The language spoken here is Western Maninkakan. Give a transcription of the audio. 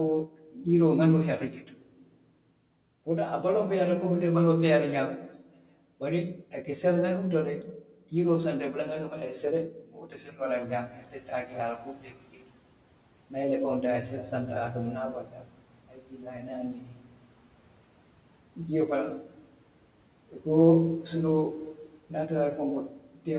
fo yiroo, xaniŋo siiyaata jee to a baloo feeyaata komi ntelu baloo be feeyaariŋ ňaamiŋ na. bari a ka sele ňaniŋo to le, yriroo santo, i ye bula a nooma, a ye sele moo te sele noo la daamiŋ, ate si taa a ye a la kuolu bee ki jee to. niŋ a ye i la feŋo taa, a ye sele santo, a ye a domo. Niŋ a banta. a ye jii naŋ, a ye naa, a ye i miŋ. jio fanaŋ. i ko suloo niŋ a taata fenkoo la. deemoo